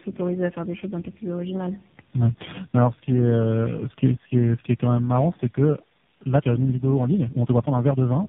s'autoriser à faire des choses un peu plus originales. Ouais. Mais alors, ce qui, est, euh, ce, qui est, ce, qui est, ce qui est quand même marrant, c'est que là, tu as mis une vidéo en ligne où on te voit prendre un verre de vin